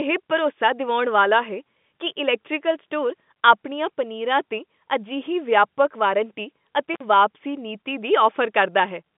ਇਹ ਭਰੋਸਾ ਦਿਵਾਉਣ ਵਾਲਾ ਹੈ ਕਿ ਇਲੈਕਟ੍ਰੀਕਲ ਸਟੋਰ ਆਪਣੀਆਂ ਪਨੀਰਾਂ 'ਤੇ ਅਜਿਹੀ ਵਿਆਪਕ ਵਾਰੰਟੀ ਅਤੇ ਵਾਪਸੀ ਨੀਤੀ ਦੀ ਔਫ਼ਰ ਕਰਦਾ ਹੈ।